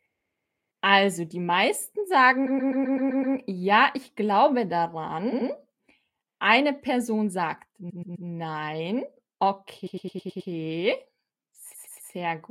Also die meisten sagen, ja, ich glaube daran. Eine Person sagt nein. Okay, sehr